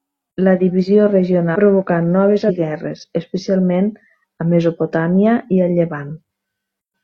La divisió regional provocar noves i guerres, especialment a Mesopotàmia i el Llevant.